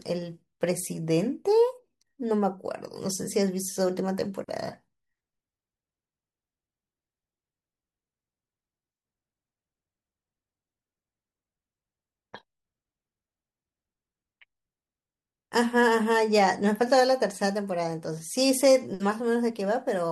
el presidente. No me acuerdo. No sé si has visto esa última temporada. Ajá, ajá, ya. Nos falta ver la tercera temporada, entonces. Sí sé más o menos de qué va, pero aún